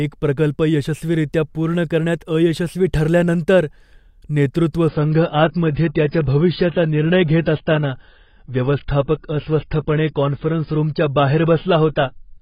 एक प्रकल्प यशस्वीरित्या पूर्ण करण्यात अयशस्वी ठरल्यानंतर, नेतृत्व संघ आतमध्ये त्याच्या भविष्याचा निर्णय घेत असताना व्यवस्थापक अस्वस्थपणे कॉन्फरन्स रूमच्या बाहेर बसला होता.